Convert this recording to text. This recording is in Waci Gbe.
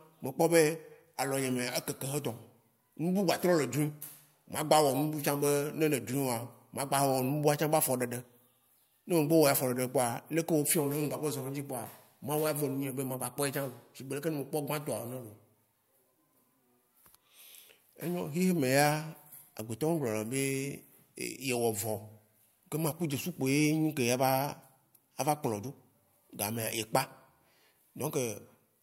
mekpɔ be alɔnye mea, ekeke hedɔ̃, nubu gba trɔ le dzrui, magbɔ wɔ nubu tsã be, nu yi le dzroŋua, magba wɔ nubua tsã be afɔɖeɖe. Ne ŋgbe wɔ aƒɔɖeɖe kpoa, ɖeke wogbe fiɔm ɖo ne ŋgba gbe zɔ̃ ɖe dzi kpoa Mawu ya ve nunye be magba kpɔ yetsã sigbe leke mekpɔ gbãtɔa ene loo. Enyo, xixeme ya, gbetɔ megblɔna be ye wɔ vɔ o. Kema ku dzesu kpoe nyi nuke ye ava kplɔ wo dzo, gãmea ye kpa. Donc